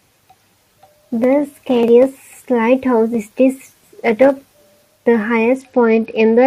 The Skerries Lighthouse sits atop the highest point in